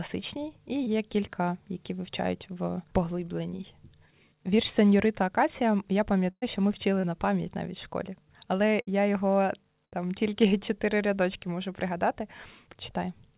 класичній, і є кілька, які вивчають в поглибленій. Вірш сеньорита Акація, я пам'ятаю, що ми вчили на пам'ять навіть в школі, але я його там тільки чотири рядочки можу пригадати. Читай.